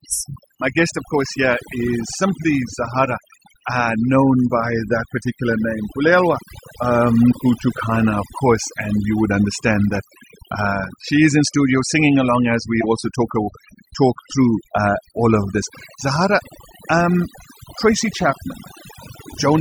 you, sir. My guest, of course, here is simply Zahara, uh, known by that particular name. Bulelwa um, Kutukana, of course, and you would understand that uh, she is in studio singing along as we also talk, uh, talk through uh, all of this. Zahara, um, Tracy Chapman, yes. Joan